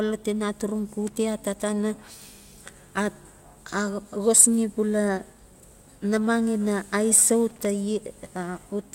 xolot ina aturung xuxute a tatana a a xosxi bula namang ina aisa u ta yea uta